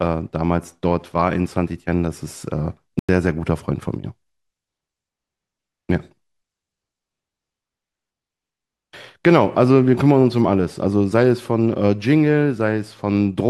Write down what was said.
äh, damals dort war in Saint-Étienne, das ist äh, ein sehr, sehr guter Freund von mir. Ja. Genau, also wir kümmern uns um alles. Also sei es von äh, Jingle, sei es von